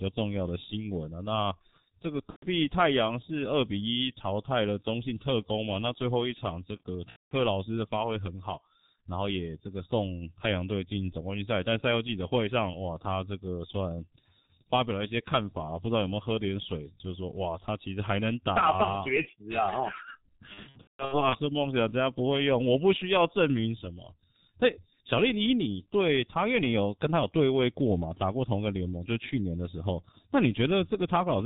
较重要的新闻啊。那这个隔壁太阳是二比一淘汰了中信特工嘛？那最后一场，这个塔克老师的发挥很好，然后也这个送太阳队进总冠军赛。但赛后记者会上，哇，他这个算发表了一些看法，不知道有没有喝点水？就是说，哇，他其实还能打，大放厥词啊！哦，对啊，说啊是梦想，这样不会用，我不需要证明什么。对，小丽，你你对他，因为你有跟他有对位过嘛，打过同一个联盟，就去年的时候。那你觉得这个塔克老师